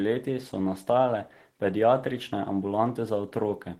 leti so nastajale pediatrične ambulante za otroke.